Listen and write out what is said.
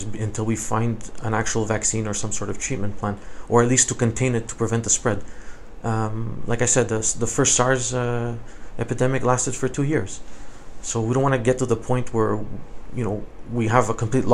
until we find an actual vaccine or some sort of treatment plan, or at least to contain it to prevent the spread. Um, like I said, the, the first SARS uh, epidemic lasted for two years. So we don't want to get to the point where, you know, we have a complete